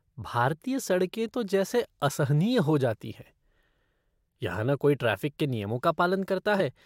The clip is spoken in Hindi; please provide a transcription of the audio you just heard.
भारतीय सड़कें तो जैसी असहनीय हो जाती हैं। यहाँ न कोई ट्रैफ़िक के नियमों का पालन करता है